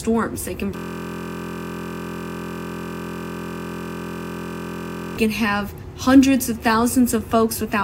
storms. They can can have hundreds of thousands of folks without